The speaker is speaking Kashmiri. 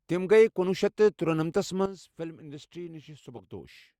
کِم گیہ کُنوُہ شیٚتھ تہٕ ترُنمنتس منٛز فِلم انڈسٹرِی نِشہِ سٗبكدوش ۔